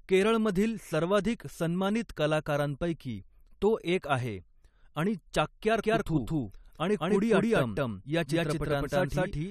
केरळमधील सर्वाधिक सन्मानित कलाकारांपैकी तो एक आहे आणि चाक्यार कुथू आणि कुडियाट्टम या चित्रपटांसाठी